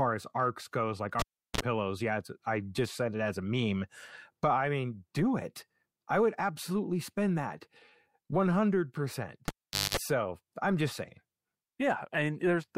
far as ARX goes like pillows yeah i just said it as a meme but i mean do it i would absolutely spend that 100% so i'm just saying yeah, and there's